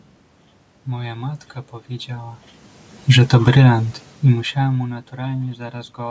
"Moja matka powiedziała, że to brylant i musiałam mu naturalnie zaraz go